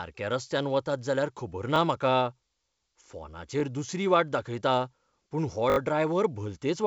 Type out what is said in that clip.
सारक्या रस्त्यान वतात जाल्यार खबर ना म्हाका. फोनाचेर दुसरी वाट दाखयता, पूण हो ड्रायव्हर भलतेच